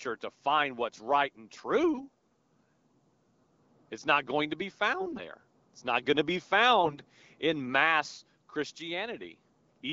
to find what's right and true. It's not going to be found there. It's not going to be found in mass Christianity.